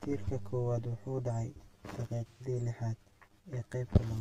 Tiirka koowaad wuxuu dhacay daqiiqaddii lixaad ee qaybta labaad.